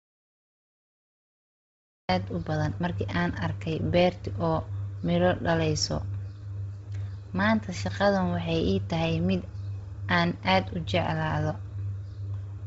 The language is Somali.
aad ubadan marki aan arke beerti oo mira daleeyso, manta shaqadan waxeey ii tahay mid aan aad ujeclaado,